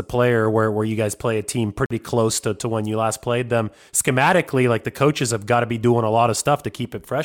player where, where you guys play a team pretty close to, to when you last played them. Schematically, like the coaches have got to be doing a lot of stuff to keep it fresh